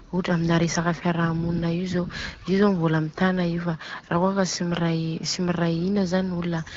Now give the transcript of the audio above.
Ohatra amina resaka fiarahamonina io zô, io zô mbola mitana zô io fa rakôa ka tsy miray miray ina zany olona an